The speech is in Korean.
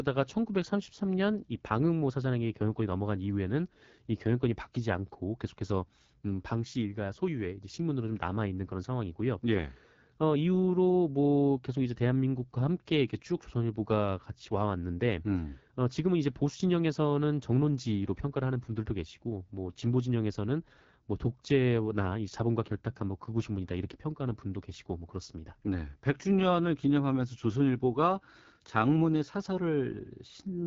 그러다가 1933년 이 방응모 사장에게 경영권이 넘어간 이후에는 이 경영권이 바뀌지 않고 계속해서 음, 방씨 일가 소유의 이제 신문으로 좀 남아 있는 그런 상황이고요. 예. 어, 이후로 뭐 계속 이제 대한민국과 함께 이렇게 쭉 조선일보가 같이 와왔는데 음. 어, 지금은 이제 보수 진영에서는 정론지로 평가를 하는 분들도 계시고 뭐 진보 진영에서는 뭐 독재나 이 자본과 결탁한 뭐 극우신문이다 이렇게 평가하는 분도 계시고 뭐 그렇습니다. 네, 100주년을 기념하면서 조선일보가 장문의 사설을